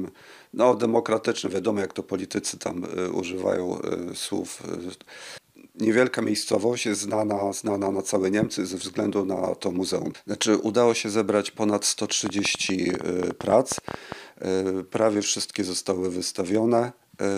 no, demokratycznym. Wiadomo, jak to politycy tam używają słów. Niewielka miejscowość jest znana, znana na całe Niemcy ze względu na to muzeum. Znaczy, udało się zebrać ponad 130 prac. Prawie wszystkie zostały wystawione.